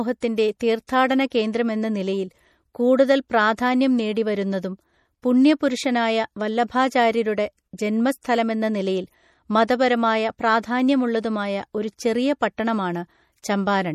സമൂഹത്തിൻ്റെ തീർത്ഥാടന കേന്ദ്രമെന്ന നിലയിൽ കൂടുതൽ പ്രാധാന്യം നേടിവരുന്നതും, പുണ്യപുരുഷനായ വല്ലഭാചാര്യരുടെ ജന്മസ്ഥലമെന്ന നിലയിൽ മതപരമായ പ്രാധാന്യമുള്ളതുമായ ഒരു ചെറിയ പട്ടണമാണ് ചമ്പാരൺ